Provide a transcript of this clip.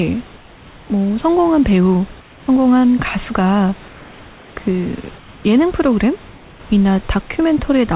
뭐 성공한 배우, 성공한 가수가 그 예능 프로그램이나 다큐멘터리에